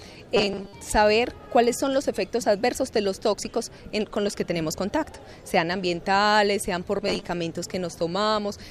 en saber cuáles son los efectos adversos de los tóxicos con los que tenemos contacto, sean ambientales, sean por medicamentos que nos tomamos,